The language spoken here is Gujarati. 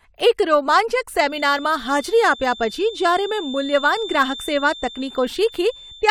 એક રોમાંચક સેમિનારમાં હાજરી આપ્યા પછી, જ્યારે મેં મૂલ્યવાન ગ્રાહક સેવા તકનીકો શીખી